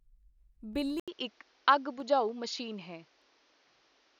ਬਿੱਲੀ ਇੱਕ ਅੱਗ ਬਝਾਊ ਮਸ਼ੀਨ ਹੈ।